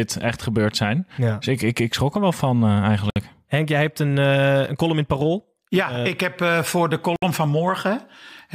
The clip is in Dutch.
dit echt gebeurd zijn. Ja. Dus ik, ik, schrok er wel van eigenlijk. Henk, jij hebt een, een column in Parool. Ja, ik heb voor de column van morgen,